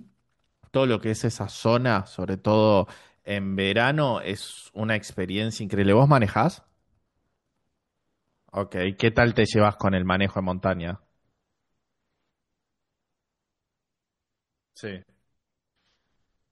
todo lo que es esa zona, sobre todo en verano, es una experiencia increíble. ¿Vos manejás? Ok, ¿qué tal te llevas con el manejo en montaña? Sí.